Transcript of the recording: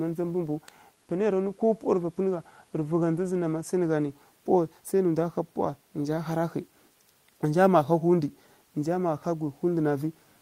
nǝ ndwa ha ma sai nja ha rahi nja kha ɗarkhi nja ha whundi nja ma kha gwiu whunda na vi